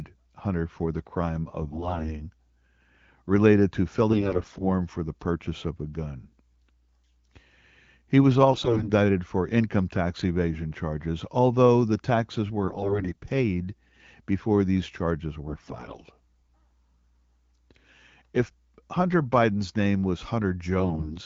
Hunter for the crime of lying related to filling out a form for the purchase of a gun. He was also indicted for income tax evasion charges, although the taxes were already paid before these charges were filed. If Hunter Biden's name was Hunter Jones,